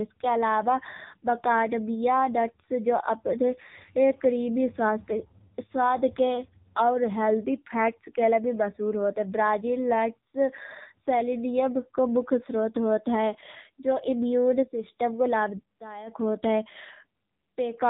इसके अलावा macadamia nuts जो अपने करीबी स्वाद के और हेल्दी फैट के लिए भी मशहूर होते है। ब्राजिलनट्स सेलेनियम को मुख्य स्रोत होत है। जो इम्युनिटी सिस्टम को लाभदायक होत है।